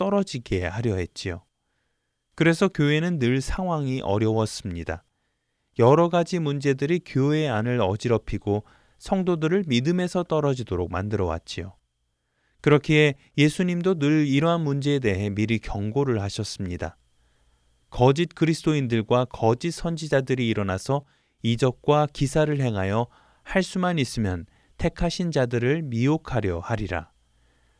떨어지게 하려 했지요. 그래서 교회는 늘 상황이 어려웠습니다. 여러 가지 문제들이 교회 안을 어지럽히고 성도들을 믿음에서 떨어지도록 만들어 왔지요. 그렇기에 예수님도 늘 이러한 문제에 대해 미리 경고를 하셨습니다. 거짓 그리스도인들과 거짓 선지자들이 일어나서 이적과 기사를 행하여 할 수만 있으면 택하신 자들을 미혹하려 하리라.